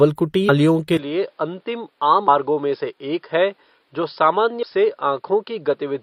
वल्कुटीय प्रणालियों के लिए अंतिम आम मार्गों में से एक है जो सामान्य से आंखों की गतिविधि